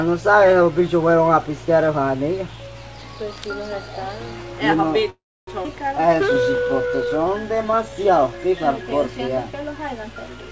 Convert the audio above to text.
¿sabes? Los bichos fueron a pistear a los anillos pues si nos están. Esos bichos son demasiados pícaros porque ya.